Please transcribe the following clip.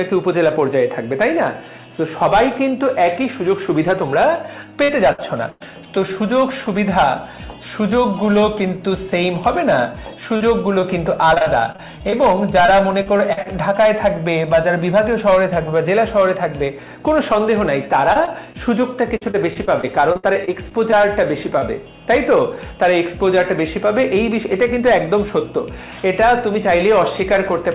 না কেউ উপজেলা পর্যায়ে থাকবে তাই না তো সবাই কিন্তু একই সুযোগ সুবিধা তোমরা পেতে যাচ্ছ না তো সুযোগ সুবিধা সুযোগগুলো কিন্তু সেম হবে না সুযোগগুলো কিন্তু আলাদা এবং যারা মনে করো এক ঢাকায় থাকবে বা যারা বিভাগীয় শহরে থাকবে বা জেলা শহরে থাকবে কোনো সন্দেহ নাই তারা সুযোগটা কিছুটা বেশি পাবে কারণ তারা এক্সপো এক্সপোজারটা বেশি পাবে তাই তো তারা এক্সপোজারটা বেশি পাবে এই বিষয় এটা কিন্তু একদম সত্য এটা তুমি চাইলে অস্বীকার করতে